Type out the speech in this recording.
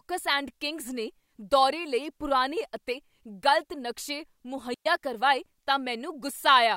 Caucus and Kings ਨੇ ਦੌਰੇ ਲਈ ਪੁਰਾਣੇ ਅਤੇ ਗ਼ਲਤ ਨਕਸ਼ੇ ਮੁਹੱਈਆ ਕਰਵਾਏ ਤਾਂ ਮੈਨੂੰ ਗੁੱਸਾ ਆਇਆ।